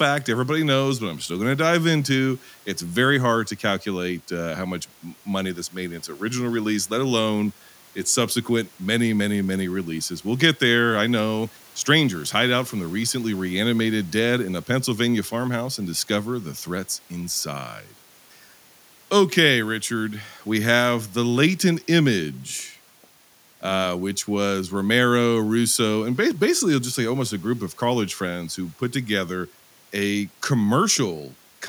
fact everybody knows, but I'm still going to dive into, it's very hard to calculate uh, how much money this made in its original release, let alone its subsequent many, many, many releases. We'll get there. I know. Strangers hide out from the recently reanimated dead in a Pennsylvania farmhouse and discover the threats inside. Okay, Richard, we have the latent image uh, which was Romero, Russo, and ba- basically just like almost a group of college friends who put together a commercial